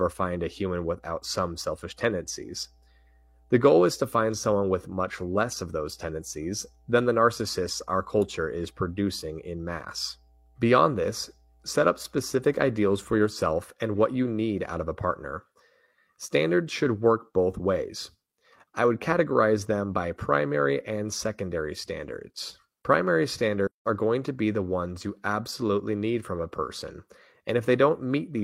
find a human without some selfish tendencies. The goal is to find someone with much less of those tendencies than the narcissists our culture is producing in mass. Beyond this, set up specific ideals for yourself and what you need out of a partner. Standards should work both ways. I would categorize them by primary and secondary standards. Primary standards are going to be the ones you absolutely need from a person. And if they don't meet these